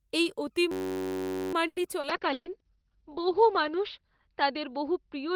এই অতিমারী চলাকালীন বহু মানুষ তাদের বহু প্রিয়জনকে হারিয়েছে।